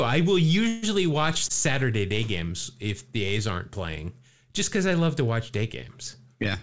I will usually watch Saturday day games if the A's aren't playing, just because I love to watch day games. Yeah,